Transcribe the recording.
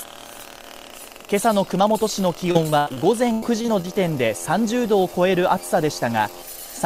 今朝の熊本市の気温は午前9時の時点で30度を超える暑さでしたが参